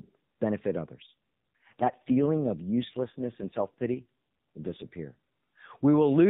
benefit others. That feeling of uselessness and self pity will disappear. We will